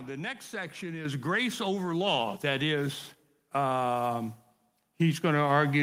the next section is grace over law. That is, um, he's going to argue